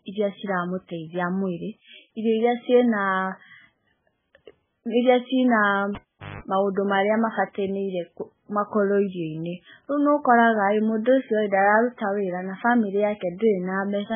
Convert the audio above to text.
iria ciramũtheithia mwĩrĩ, irio iria ciĩ na maũndu marĩa mabatanaire makorwo irio-inĩ, rĩu nĩ ukoraga mũndũ ũcio ndararuta wĩra, na bamĩrĩ yao ndĩrĩ na mbeca